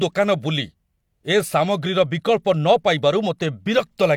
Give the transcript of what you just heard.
ଦୋକାନ ବୁଲି, ଏ ସାମଗ୍ରୀର ବିକଳ୍ପ ନ ପାଇବାରୁ ମୋତେ ବିରକ୍ତ